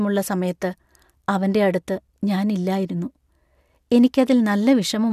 സമയത്ത് അവന്‍റെയടുത്ത് ഞാൻ ഇല്ലായിരുന്നു, എനിക്ക് അതിൽ നല്ല വിഷമമുണ്ട്.